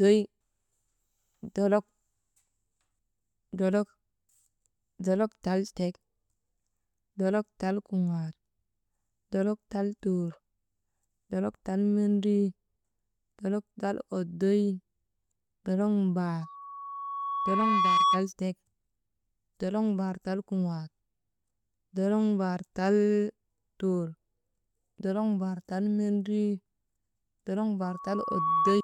dolok, dolok tal tek, dolok tal kuŋaal, dolok tal tuur, dolok tal mendrii, dolok tal oddoy, dolok mbaar tal tek, dolok mbaar tal kuŋaal, dolok mbaar tal tuur, dolok mbaar tal mendrii, dolok mbaar tal oddoy.